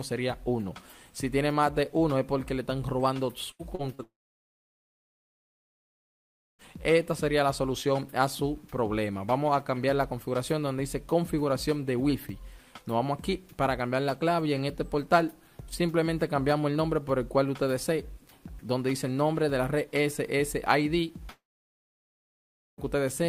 sería 1. Si tiene más de uno es porque le están robando su, esta sería la solución a su problema. Vamos a cambiar la configuración donde dice configuración de Wi-Fi. Nos vamos aquí para cambiar la clave y en este portal simplemente cambiamos el nombre por el cual usted desee. Donde dice el nombre de la red SSID que usted desee